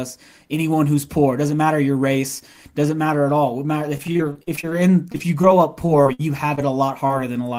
us. Anyone who's poor, doesn't matter your race, doesn't matter at all. Matter if you're if you're in if you grow up poor, you have it a lot harder than a lot